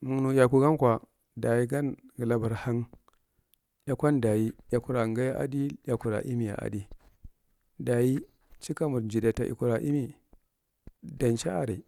magnu eyakugan kwa, dayi gan salabar haug. Eyakura ngaye adi, eyekura imiye adi, dayi mci kamur njiɗe ta eyakura imi. Danci are,